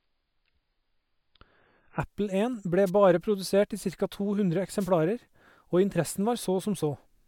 Apple 1 ble bare produsert i ca. 200 eksemplarer, og interessen var så som så.